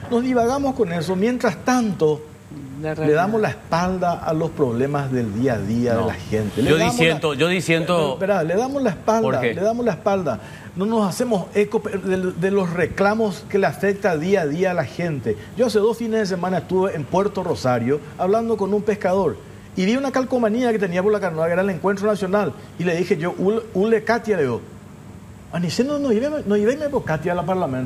Nos divagamos con eso. Mientras tanto, le damos la espalda a los problemas del día a día de la gente. yo diciendo... yo diciendo Espera, le damos la espalda, le damos la espalda no nos hacemos eco de, los reclamos que le afecta día a día a la gente. Yo hace dos fines de semana estuve en Puerto Rosario hablando con un pescador y vi una calcomanía que tenía por la carnada, que era el Encuentro Nacional, y le dije yo, ule Katia, le digo, ah, se no iba, no iba a Katia al Parlamento.